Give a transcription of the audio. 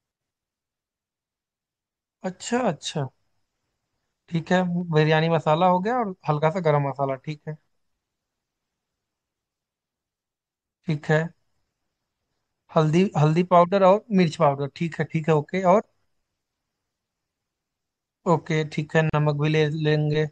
अच्छा अच्छा ठीक है बिरयानी मसाला हो गया और हल्का सा गरम मसाला ठीक है ठीक है हल्दी हल्दी पाउडर और मिर्च पाउडर ठीक है ठीक है ओके और ओके ठीक है नमक भी ले लेंगे